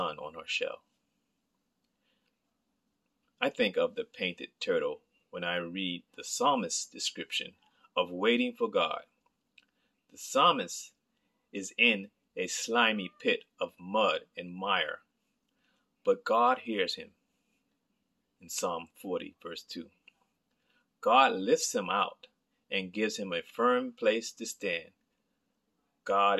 on her shell. I think of the painted turtle when I read the psalmist's description of waiting for God. The psalmist is in a slimy pit of mud and mire, but God hears him in Psalm 40, verse 2. God lifts him out and gives him a firm place to stand. God